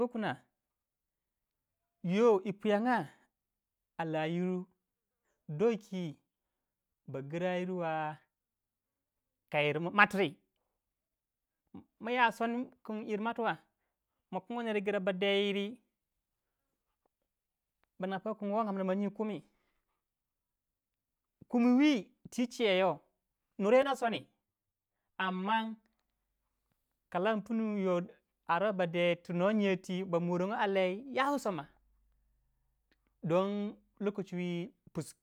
kna yo yi pwiyanga alayiru dokwi bagrayirwa ka yir matri maya soni kin yir matwa ma kingoy nerygra ba de yiri ba ninga kin ong amna nyi kumi. kumi whi twi chiya yoh nur ya na soni kalan punu yoh aroh ba de tu no nyiya twi ba morongo a lai ya wu soma. don am man pisu